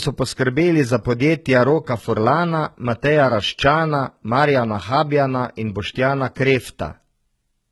so poskrbeli za podjetja Roka Furlana, Mateja Raščana, Marjana Habjana in Boštjana Krefta.